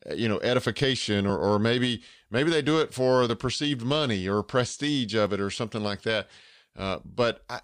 you know, edification or, or maybe, maybe they do it for the perceived money or prestige of it or something like that. Uh, but I,